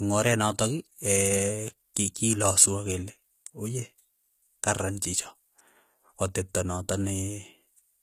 eng' oret notok kikilosi akele oye, karan chicho, ko atepto notok ne